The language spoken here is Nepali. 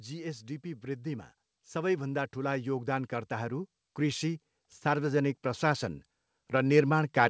जिएसडिपी वृद्धिमा सबैभन्दा ठुला योगदानकर्ताहरू कृषि, सार्वजनिक प्रशासन र निर्माण